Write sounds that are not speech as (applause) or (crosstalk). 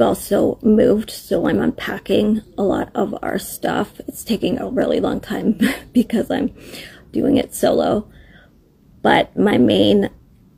also moved, so I'm unpacking a lot of our stuff. It's taking a really long time (laughs) because I'm doing it solo. But my main